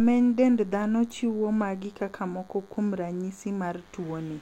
Rameny dend dhano chiwo magi kaka moko kuom ranyisi mar tuoni.